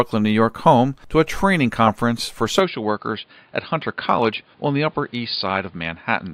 Brooklyn, New York home to a training conference for social workers at Hunter College on the Upper East Side of Manhattan.